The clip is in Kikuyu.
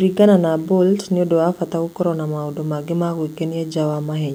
Kũringana na Bolt, nĩ ũndũ wa bata gũkorũo na maũndũ mangĩ ma gwĩkenia nja wa mahenya.